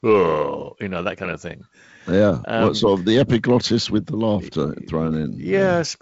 oh, you know, that kind of thing. Yeah. Um, sort of the epiglottis with the laughter thrown in. Yeah, yeah, I